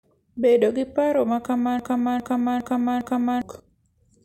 Bedo gi paro ma kamano